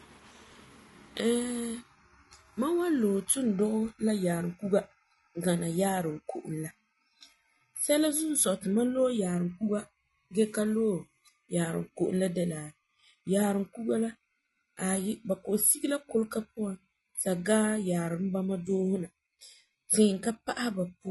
Ɛɛ, mam wan lo'e ti n dugɛ la yaarum kuga gana yaarum ko'om sɛla zuo n sɔi ti ma lo'e yaarum kuga gee ka lo'e yaarum ko'om la de la, yaarum kuga la aayi ba koo sige la kolega puan ta gaa yaarum bama doona tiim ka pa'asɛ ba